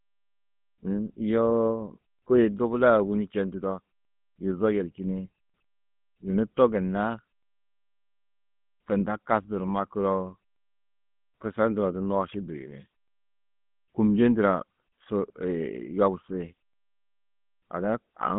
yoo kôi dubulaa wûni čendudo yuzo yerčini yunu to gunna tunda kasnduru makuroo, kusar ndurã du nooši duyuni, kûmnje ndurã su yobusi. Ada aũ